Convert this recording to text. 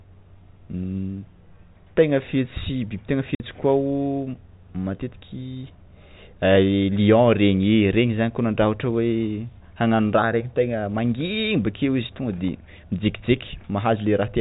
tegna fetsy biby tegna fetsy koa o matetiky lion regny e regny zany kôa nandraha ohatra hoe hagnano raha regny tegna mangibaka eo izy tonga de mijekijeky mahazo le raha